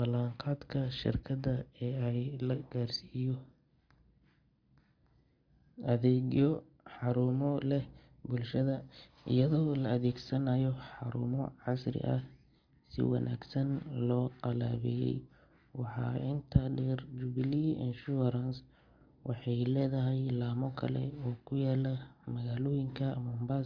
ballanqaadka shirkadda ee ah in la gaarsiiyo adeegyo tayo leh bulshada, iyadoo la adeegsanayo xarumo casri ah oo si wanaagsan loo qalabeeyay. Waxaa intaa dheer, Jubilee Insurance waxay leedahay laamo kale oo ku kala yaalla magaalooyinka Mombasa,